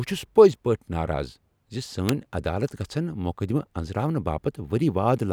چُھس پٔزۍ پٲٹھۍ ناراض زِ سٲنۍ عدالت گژھن مقدمہٕ انزراونہٕ باپت ؤری واد